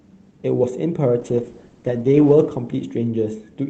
it was imperative that they were complete strangers to